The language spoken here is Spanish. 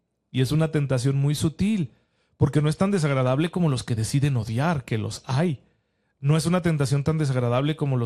Y es una tentación muy sutil, porque no es tan desagradable como los que deciden odiar, que los hay. No es una tentación tan desagradable como los